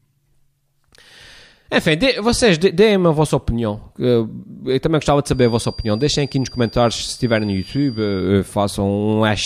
Enfim, é, de, vocês deem-me a vossa opinião. Eh, eu também gostava de saber a vossa opinião. Deixem aqui nos comentários se estiverem no YouTube, eh, eh, façam um